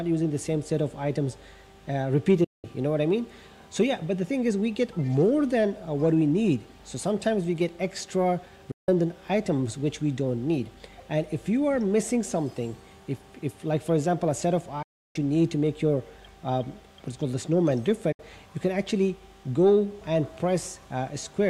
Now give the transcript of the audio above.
using the same set of items uh, repeatedly. You know what I mean? So yeah, but the thing is, we get more than uh, what we need. So sometimes we get extra redundant items which we don't need. And if you are missing something, if, if like for example, a set of eyes you need to make your um, what's called the snowman different, you can actually go and press uh, squares.